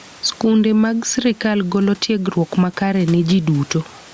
Skunde ma sirkal golo tiegruok makare ne ji duto.